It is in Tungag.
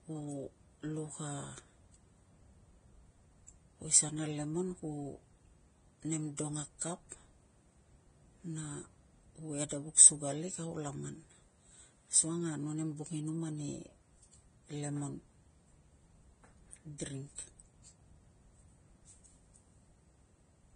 ku luk a poisan a lemon ku nem dong a kap, ku ed a vuk suka lik au laman asukang a no nem buk inum lemon drink.